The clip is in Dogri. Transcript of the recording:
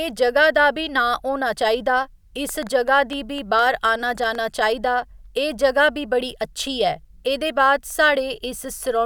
एह् जगह् दा बी नांऽ होना चाहिदा इस जगह् दी बी बाह्‌र आना जाना चाहिदा एह् जगह् बी बड़ी अच्छी ऐ एह्दे बाद साढ़े इस